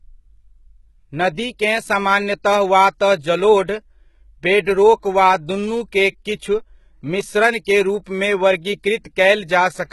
नदी केँ सामान्यतः वा तऽ जलोढ़, बेडरोक वा दूनु के किछु मिश्रण के रूपमे वर्गीकृत कयल जा